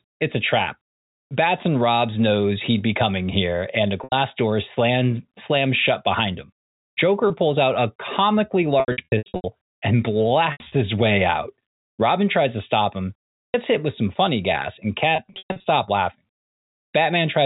it's a trap. Batson Robs knows he'd be coming here, and a glass door slams, slams shut behind him. Joker pulls out a comically large pistol and blasts his way out. Robin tries to stop him, gets hit with some funny gas, and can't, can't stop laughing. Batman tries